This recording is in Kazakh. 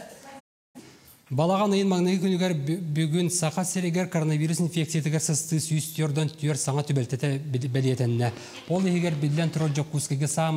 Балаған айын маңнайы күнігер бүгін сақа серегер коронавирус инфекциятығар сысты сүйіс түрден түр саңа түбелтеті білетінне. Ол егер білден тұрар жоқ көскеге сама